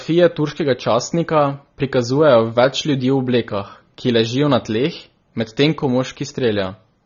turškega časnika prikazujejo več ljudi v oblekah, ki ležijo na tleh, medtem ko moški strelja.